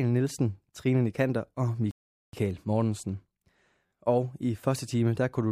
Nielsen, Trine Nikander og Michael Mortensen. Og i første time, der kunne du